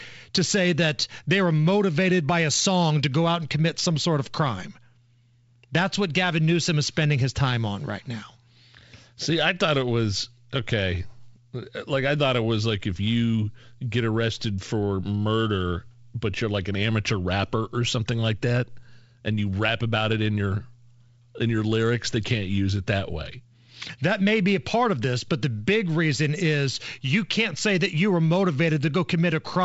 to say that they were motivated by a song to go out and commit some sort of crime. That's what Gavin Newsom is spending his time on right now. See, I thought it was okay. Like I thought it was like if you get arrested for murder, but you're like an amateur rapper or something like that, and you rap about it in your in your lyrics, they can't use it that way. That may be a part of this, but the big reason is you can't say that you were motivated to go commit a